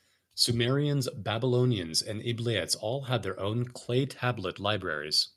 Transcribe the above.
Sumerians, Babylonians and Eblaites all had their own clay tablet libraries.